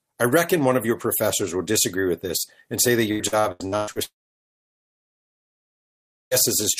I reckon one of your professors will disagree with this and say that your job is not to guess this is